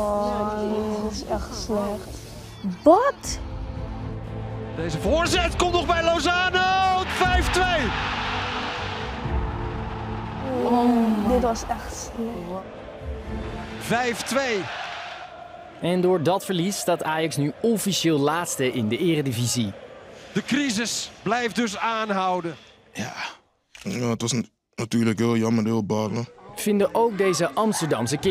Oh, dat is echt slecht. Wat? Deze voorzet komt nog bij Lozano. 5-2. Oh, Dit was echt slecht. 5-2. En door dat verlies staat Ajax nu officieel laatste in de eredivisie. De crisis blijft dus aanhouden. Ja, ja het was een Natuurlijk heel jammer, heel balen. Vinden ook deze Amsterdamse